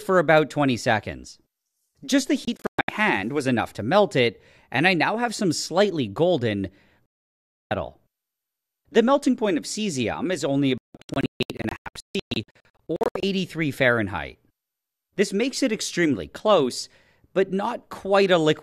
for about 20 seconds. Just the heat from my hand was enough to melt it, and I now have some slightly golden, metal. The melting point of cesium is only about 28.5 C, or 83 Fahrenheit. This makes it extremely close, but not quite a liquid